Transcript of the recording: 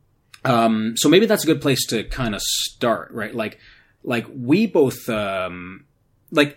um so maybe that's a good place to kind of start, right? Like like we both um like